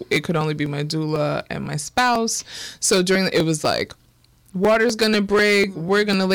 it could only be my doula and my spouse. So during the, it was like, water's gonna break. Mm-hmm. We're gonna